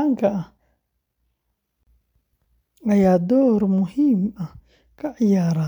caanka ah ayaa door muhiim ah ka ciyaara